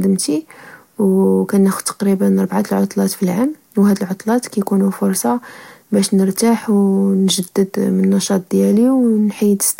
فخدمتي. وكنأخذ تقريبا ربعة العطلات في العام، وهاد العطلات تكونو فرصة باش نرتاح ونجدد من النشاط ديالي و نحيد